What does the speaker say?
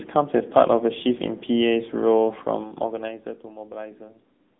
comes as part of a shift in PA's role from organiser to mobiliser